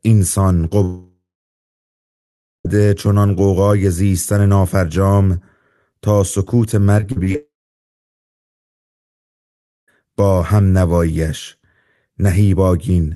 اینسان آمده چنان قوقای زیستن نافرجام تا سکوت مرگ بی با هم نواییش نهی باگین